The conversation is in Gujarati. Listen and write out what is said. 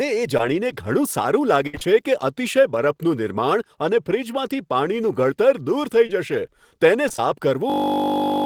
એ જાણીને ઘણું સારું લાગે છે કે અતિશય બરફનું નિર્માણ અને ફ્રિજમાંથી પાણીનું ગળતર દૂર થઈ જશે તેને સાફ કરવું